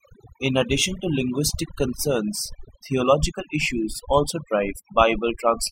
In addition to linguistic concerns, theological issues also drive Bible